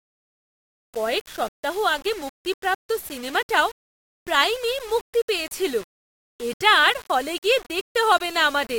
কয়েক সপ্তাহ আগে মুক্তিপ্রাপ্ত সিনেমাটাও প্রাইমেই মুক্তি পেয়েছিল! এটা আর হলে গিয়ে দেখতে হবে না আমাদের!